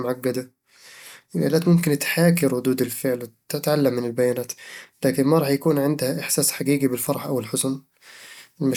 معقدة الآلات ممكن تحاكي ردود الفعل وتتعلم من البيانات، لكن ما رح يكون عندها إحساس حقيقي بالفرح أو الحزن